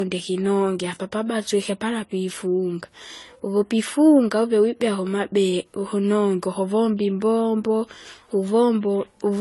ikinongi apa[abaswike pala pifunga. Uvu pifunga uve wibea kumabe ukunonga ukuvomba imbombo, uvombo-